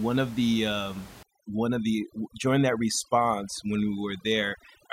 one of the um one of the during that response when we were there, I